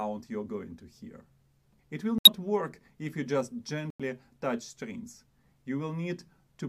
sound you're going to hear. It will not work if you just gently touch strings you will need to